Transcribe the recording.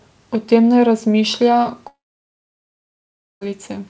O tem naj razmišlja, prijateljici!